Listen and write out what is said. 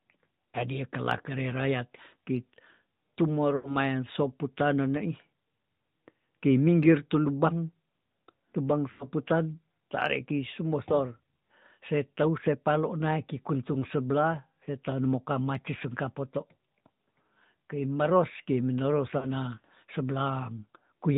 adia kela kelerayat keit tumoro mayan soputan neneih, kei minggir tulubang lubang soputan tarekei sumes stor se teu sepalo nae kikuntung seblah setan moka macis sengkapoto, kei meros kei minerosana seblang